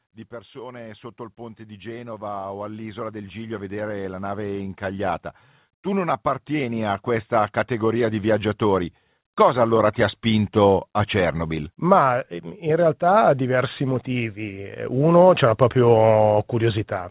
di persone sotto il ponte di Genova o all'isola del Giglio a vedere la nave incagliata. Tu non appartieni a questa categoria di viaggiatori. Cosa allora ti ha spinto a Chernobyl? Ma ehm, in realtà diversi motivi. Uno c'era proprio curiosità,